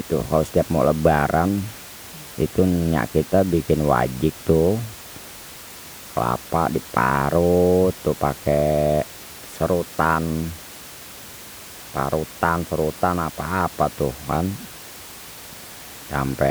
itu kalau setiap mau lebaran itu enyak kita bikin wajik tuh kelapa di paruh tuh pakai serutan parutan serutan apa apa tuh kan sampe